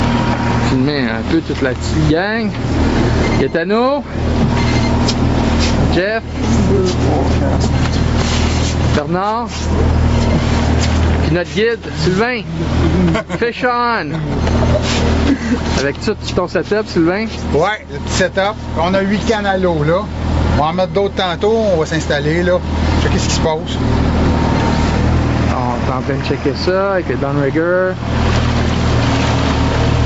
filmer un peu toute la petite gang. nous. Jeff, Bernard, puis notre guide, Sylvain, Fishon. Avec tout ton setup, Sylvain? Ouais, le petit setup. On a huit cannes à l'eau, là. On va en mettre d'autres tantôt, on va s'installer, là. Checker ce qui se passe. On est en train de checker ça avec le downrigger.